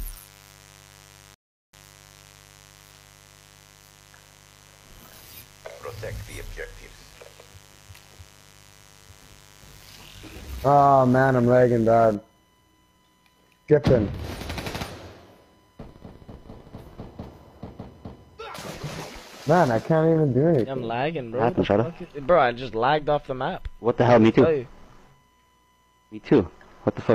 Protect the objectives. Oh man, I'm lagging bad. Get them. Man, I can't even do it. I'm lagging, bro. Bro, I just lagged off the map. What the hell? Me too. Me too. What the fuck?